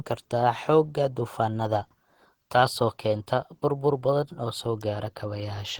kartaa xoogga duufaanada, taasoo keenta burbur badan oo soo gaara kaabayaasha.